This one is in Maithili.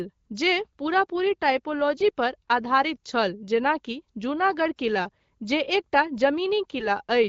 जे पूरापूरी टाइपोलॉजी पर आधारित छल जेनाकि जूनागढ़ किला जे एकटा जमीनी किला